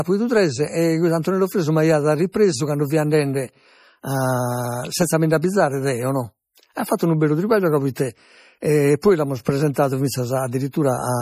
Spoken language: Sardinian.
nd'apo idu tres e Antonello Fresu m'aiat ripresu cando fia andende senza mi nde abbizare deo no, e at fattu unu bellu tripagliu, ca proite e poi l'amus presentadu, finzas addirittura